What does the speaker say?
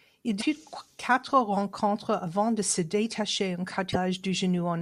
Il dispute quatre rencontres avant de se détacher un cartilage du genou en